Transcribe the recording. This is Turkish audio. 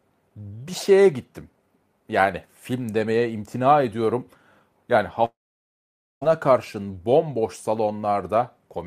bir şeye gittim yani film demeye imtina ediyorum. Yani hafta karşın bomboş salonlarda